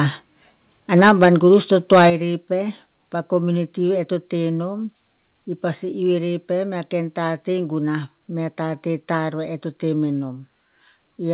ana ban kurus to toa e reh peh pa community eh to teh nom, i pasi iuh reh pe me ken tateh gunah mea tateh tarr ve e to temenom. I